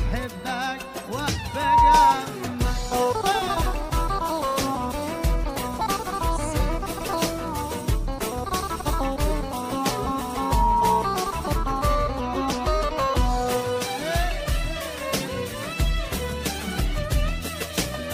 احبك وفي جنبك